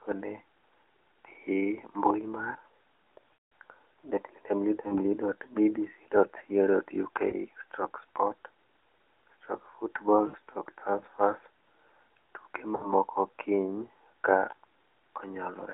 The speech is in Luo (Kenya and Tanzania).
di http://www.bbc.co.uk/sport/football/transfers tuke mamoko kiny ka onyalore.